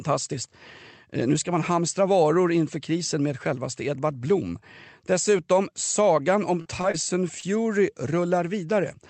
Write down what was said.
Fantastiskt. Eh, nu ska man hamstra varor inför krisen med självaste Edvard Blom. Dessutom, sagan om Tyson Fury rullar vidare.